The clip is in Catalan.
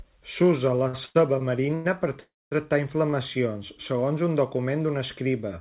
S'usa la ceba marina per tractar inflamacions, segons un document d'un escriba.